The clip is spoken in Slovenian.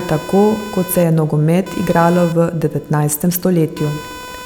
tako kot se je nogomet igralo v devetnajstem stoletju.